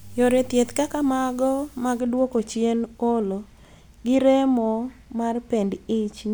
Yore thieth kaka mago mag duoko chien olo gi remo mar pend ich